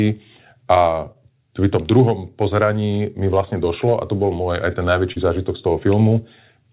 A pri tom druhom pozeraní mi vlastne došlo, a to bol môj aj ten najväčší zážitok z toho filmu,